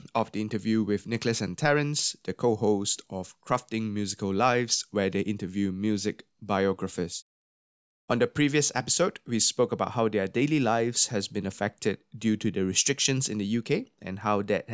of the interview with Nicholas and Terence, the co host of Crafting Musical Lives, where they interview music biographers. On the previous episode, we spoke about how their daily lives has been affected due to the restrictions in the UK and how that